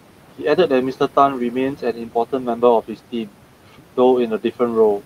he added that Mister Tan remains an important member of his team should though in a different role